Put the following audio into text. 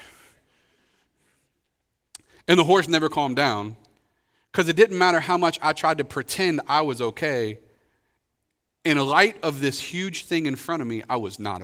And the horse never calmed down because it didn't matter how much I tried to pretend I was okay in light of this huge thing in front of me, I was not